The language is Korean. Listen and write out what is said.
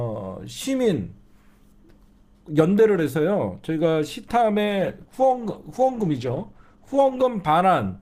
어, 시민 연대를 해서요. 저희가 시탐의 후원 후원금이죠. 후원금 반환